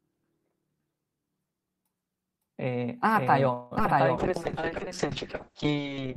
É, ah, tá, aí, ó, um comentário interessante aqui, ó, que